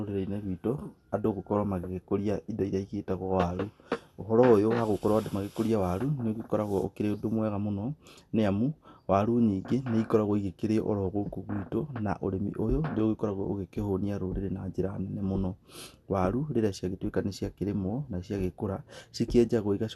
rũrĩri-inĩ rwitũ, andũ gũkorwo magĩkũria indo ĩria ciĩtagwo waru, ũhoro ũyũ wa andũ gũkorwo magĩkũria waru, nĩũgĩkoragwo ũkĩrĩ ũndũ mwega mũno, nĩamu waru nyingĩ nĩikoragwo igĩkĩrĩo gũkũ gwitũ, na ũrĩmi ũyũ nĩũgĩkoragwo ũgĩkĩhũnia rũrĩrĩ na njĩra nene mũno. Waru rĩrĩa ciagĩtuĩka nĩciakĩrĩmwo na ciagĩkũra, cikĩenjagwo igacoka